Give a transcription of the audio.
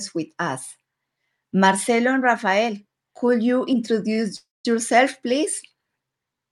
with us. Marcelo and Rafael, could you introduce yourself, please?